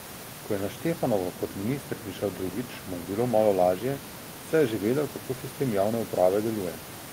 Ko je na Štefanovo kot minister prišel drugič, mu je bilo malo lažje, saj je že vedel, kako sistem javne uprave deluje.